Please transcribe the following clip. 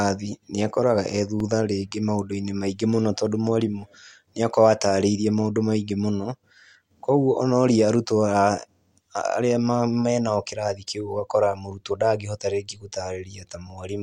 kĩrathi, nĩ akoraga ethutha rĩngĩ maũndũ-inĩ maingĩ mũno, tondũ nĩ mwarimũ nĩ akoragwo atarĩirie maũndũ maingĩ mũno, koguo onoria arutwo arĩa menao kĩrathi kĩũ ũgakora mũrutwo ndangĩhota rĩngĩ gũtarĩrĩa ta mwarimũ.